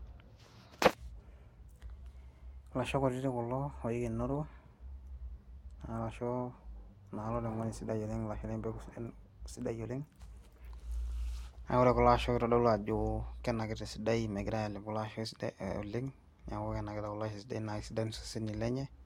Ilasho kutitik kulo oikenoro, arashu naa loloing'oni sidai oleng' ilasho lempeku sidai oleng',na ore kulasho kitodolu ajo kenakita esidai, megirai alep kulo asho oleng',neeku kenakita kulo asho esidai na kesidain iseseni lenye,